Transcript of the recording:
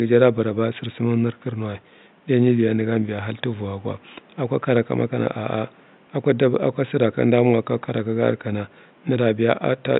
jada baraba siswanmar kirne wa thāgth na beya negha tihan tuvo wako ako kaeama ā aka sira kanda mo kokaraka ga ure kano